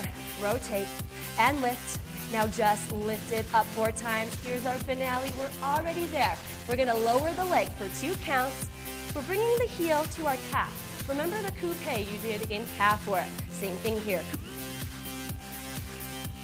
rotate and lift. Now just lift it up four times. Here's our finale, we're already there. We're gonna lower the leg for two counts, we're bringing the heel to our calf. Remember the coupe you did in calf work. Same thing here.